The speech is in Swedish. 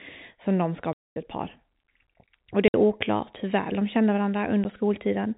som de ska ha ett par. Och det är oklart hur väl de kände varandra under skoltiden.